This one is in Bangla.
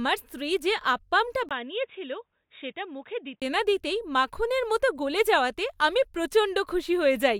আমার স্ত্রী যে আপ্পামটা বানিয়েছিল সেটা মুখে দিতে না দিতেই মাখনের মতন গলে যাওয়াতে আমি প্রচণ্ড খুশি হয়ে যাই।